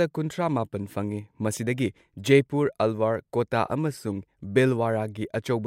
ꯀꯨꯟꯊ꯭ꯔꯥ ꯃꯥꯄꯟ ꯐꯪꯉꯤ, ꯃꯁꯤꯗꯒꯤ ꯖꯦꯄꯨꯔ, ꯑꯜꯋꯔ, ꯀꯣꯇꯥ ꯑꯃꯁꯨꯡ ꯚꯤꯜꯋꯥꯔꯥꯒꯤ ꯑꯆꯧꯕ